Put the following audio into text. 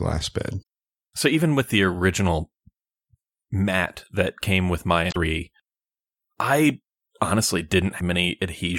glass bed. So even with the original mat that came with my 3, I honestly didn't many adhesion